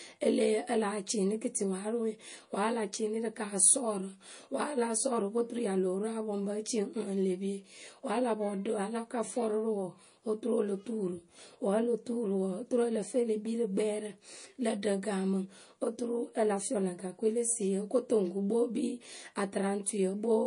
A lah cɩɩnɩ gɩtɩwaarǝ we, wǝ́ a la cɩɩnɩ rǝ kɨ a sɔɔ rǝ Wǝ́ a láa sɔɔrǝ o po turu ya lóo ru apɔŋpǝ e ci wǝ ǝŋ le pie. Wǝ́ a la pɔdǝ wǝ́ a la ka fɔrʊ rǝ wǝǝ oturu o lo tuu rǝ. Wǝ́ o lo tuu rǝ wǝǝ oturu ǝ lǝ fɨ e le kpii rǝ gbɛɛrǝ lǝ ɖǝ gaamɨ oturu a la fiɔ lä gakǝwe le siwyǝ o toŋ kǝ kpoo e kpii atɨraŋtui kpoo